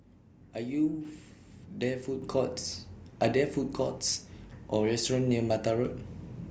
Are Youth There Food Courts Are There Food Courts Or restaurants near Mattar Road